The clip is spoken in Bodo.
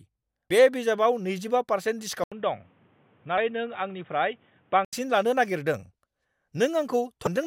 बे बिजाबाव नैजिबा पारसेन्ट डिसकाउन्ट दं, नाथाय नों आंनिफ्राय बांसिन लानो नागेरदों। नों आंखौ सानदों